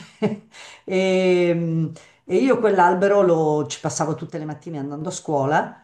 E, e io quell'albero lo, ci passavo tutte le mattine andando a scuola.